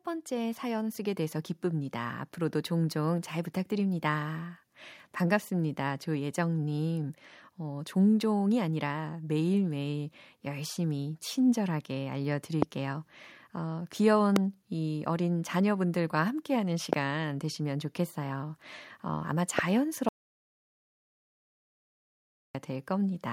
번째 사연 쓰게 돼서 기쁩니다. 앞으로도 종종 잘 부탁드립니다. 반갑습니다. 조예정님. 어, 종종이 아니라 매일매일 열심히 친절하게 알려드릴게요. 어, 귀여운 이 어린 자녀분들과 함께하는 시간 되시면 좋겠어요. 어, 아마 자연스럽게 될 겁니다.